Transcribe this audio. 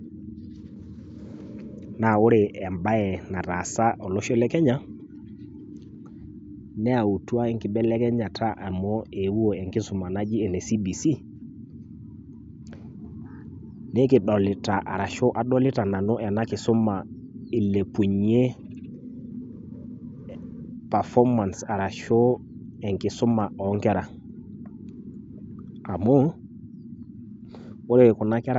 naa ore embae nataasa olosho le kenya , neyautwa enkibelekenyata amu ewuo enkisuma naji ene cbc. Nikiolita arashu adolita nanu ena kisuma ilepunyie perfomance arashu enkisuma oonkera amu ore kuna kera